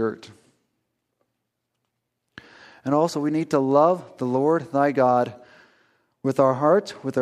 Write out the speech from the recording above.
Spirit. And also, we need to love the Lord thy God with our heart, with